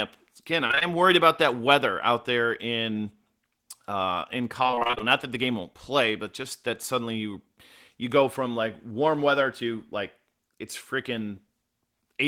again, I am worried about that weather out there in uh, in Colorado. Not that the game won't play, but just that suddenly you you go from like warm weather to like it's freaking